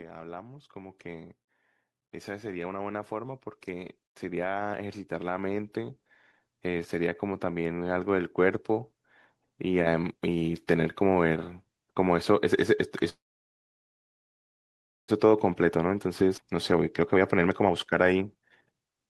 hablamos, como que esa sería una buena forma porque sería ejercitar la mente, eh, sería como también algo del cuerpo y, em, y tener como ver como eso, es- es- es- eso todo completo, ¿no? Entonces, no sé, voy- creo que voy a ponerme como a buscar ahí